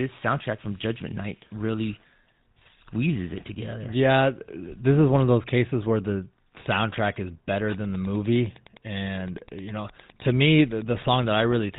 this soundtrack from Judgment Night really squeezes it together. Yeah, this is one of those cases where the soundtrack is better than the movie. And, you know, to me, the, the song that I really